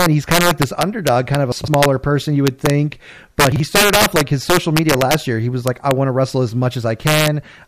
he's kind of like this underdog, kind of a smaller person you would think. But he started off like his social media last year. He was like, I want to wrestle as much as I can.